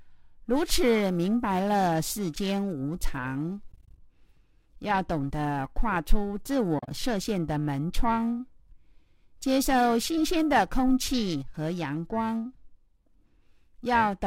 如此明白了世间无常，要懂得跨出自我设限的门窗。接受新鲜的空气和阳光，要